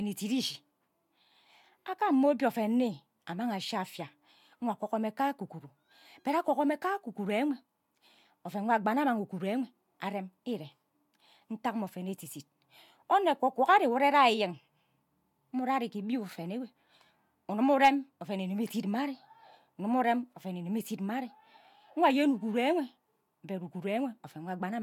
idit ishi agam. Mme obie oven nno ammang mme eshi afia nkwa agogor mme ka ke ughuru but agogor mme kake aghara enwe oven nwo agba nne amang ughuru enwe arem ire ntak mme oven nne edit dit onno ekwo kwo ari ure yange enyeng mme ure ari ke ugbi ugen ewe unu mmu unrem even idimi idit mme uri nnuma ufum oven igini idit mme ari nnuma urem oven igima idit mma ari nkwa anye ughuru enwe but ughuru enwe oven nwo agba nne